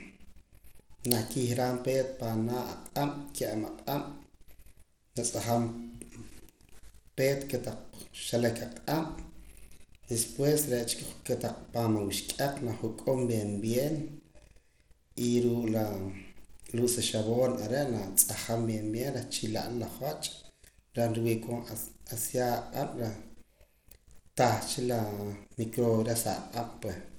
na kihraam peet panaa aq'ab' ka'ab' aq'ab' na tzajaam peet kotaq xeleq aq'ab' después re' cha kotaq paam awixk'aq na juq'uum bien bien y ruu' la sa xapoon are' na tzajaam bien bien reh chi la la la joch' reh nriwi'koon aseado aq'ab' reh tah cha la microbio reh sa aq'ab' pue.